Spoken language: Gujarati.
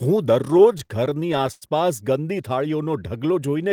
હું દરરોજ ઘરની આસપાસ ગંદી થાળીઓનો ઢગલો જોઈને